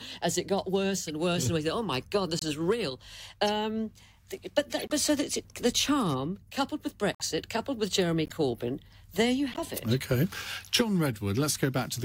as it got worse and worse. and we thought, oh my God, this is real. Um, but, that, but so that the charm, coupled with Brexit, coupled with Jeremy Corbyn, there you have it. Okay. John Redwood, let's go back to the